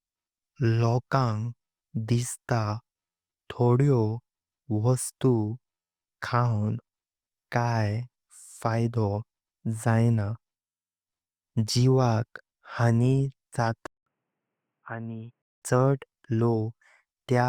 लोकांक दिसता थोड्यो वस्तु खाऊं काई फायदो जाएना, जीवाक हानी जाता आनी चड लोक त्या